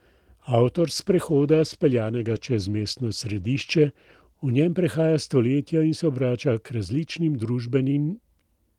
Avtor sprehoda, speljanega čez mestno središče, v njem prehaja stoletja in se obrača k različnim družbenim